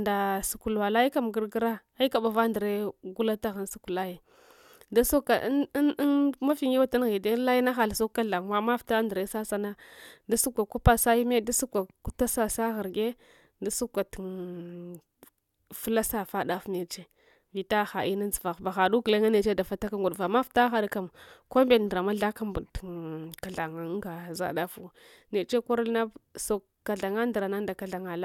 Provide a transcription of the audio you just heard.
nda suk luwa laye kana grgra ai suk luwa laye kam grgra as kabava ndra gula taghan suklaya dasuka an an mafinyawada tnghun an layana hal ta sukul kathanwa amma vita ndra sasama da suka kopa sa ime dasuka tasasa ghrge dasuka flasaa fadat meche vita hahat inan dsovagha bagwa hadu guleny neche dafatakangudufe amma vita hahant kam kovambat ndrama thonruka inbdatu kathanwu angazha daf neche kor na sok luuk thatha nya ngra nda kathanya